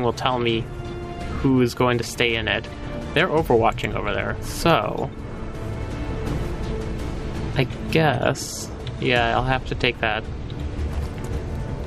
will tell me who is going to stay in it. They're overwatching over there, so... I guess... Yeah, I'll have to take that.